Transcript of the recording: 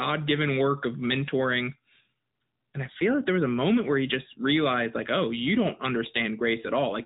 God given work of mentoring. And I feel like there was a moment where he just realized, like, oh, you don't understand grace at all. Like,